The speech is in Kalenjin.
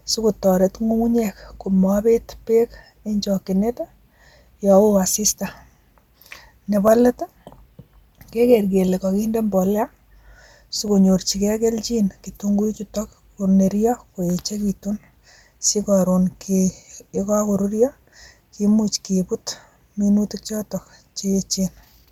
sikotoretgei ak ngungunyek komobeet beek en chokchinet i yon woo asistaa. Nebo let i,kegeer kele kokinde mbolea sikonyorchigei kelchin kitunguichutok koneryoo koekitun sikoron yekoruryoo kimuch kebut minutikchoton cheyeechen.